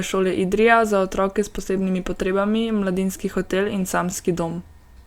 šole Idrija za otroke s posebnimi potrebami, mladinski hotel in samski dom.